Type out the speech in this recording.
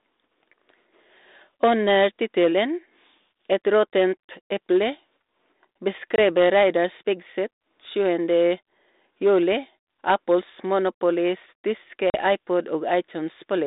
Under tittelen «Et råttent eple» beskriver Reidar Spigseth 7. juli Apples monopolistiske iPod- og iTunes-politikk.